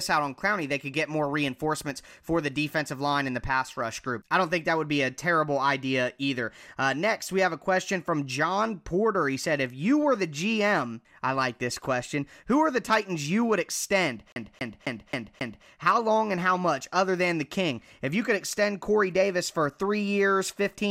out on Clowney, they could get more reinforcements for the defensive line in the pass rush group. I don't think that would be a terrible idea either. Uh, next, we have a question from John Porter. He said, If you were the GM, I like this question, who are the Titans you would extend? How long and how much other than the King? If you could extend Corey Davis for three years, 15